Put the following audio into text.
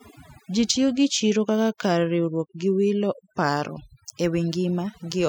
Ji tiyo gi chiro kaka kar riwruok gi wilo paro ewi ngima gi